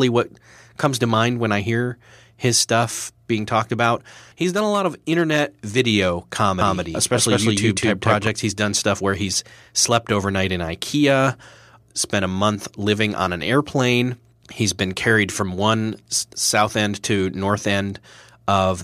what comes to mind when I hear his stuff being talked about. He's done a lot of internet video comedy, especially YouTube type projects. He's done stuff where he's slept overnight in IKEA, spent a month living on an airplane. He's been carried from one south end to north end of